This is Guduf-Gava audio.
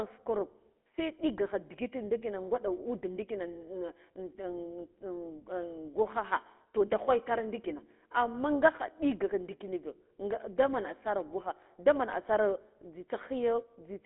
korof koro se nɗigagha digit dnikina gwaɗa ude ndikina gughaha toh da ghway tar ndikina ammen gakha ɗigaka digina ba daman asara gugha daman asara jzitsa kliyo jzitsa